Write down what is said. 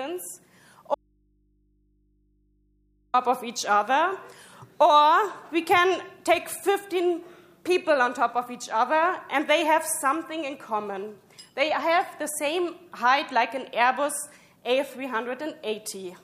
top of each other, or we can take 15 people on top of each other, and they have something in common. They have the same height like an Airbus A380.